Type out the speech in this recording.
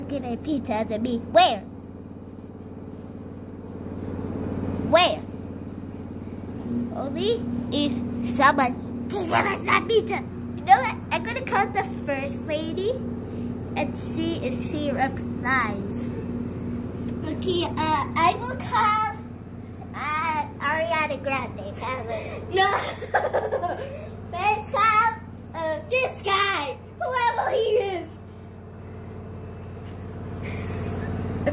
to get a pizza as a Where? Where? Only if someone can give us that pizza. You know what? I'm going to call the first lady and see if she replies. Okay, uh, I will call Ariana Grande cover. No. Let's call uh, this guy, whoever he is.